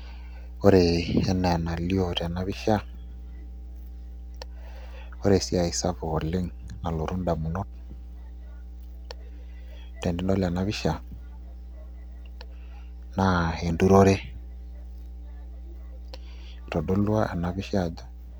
Ore enaa enalio tena pisha, ore esiai sapuk nalotu indamunot tenidol ena pisha naa enturore itodolua ena pisha ajo